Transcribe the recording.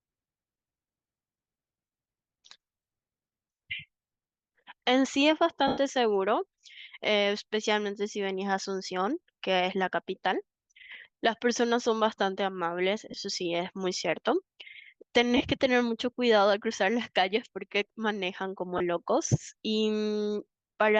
En sí es bastante seguro, eh, especialmente si venís a Asunción, que es la capital. Las personas son bastante amables, eso sí es muy cierto. tenés que tener mucho cuidado al cruzar las calles porque manejan como locos. Y mm,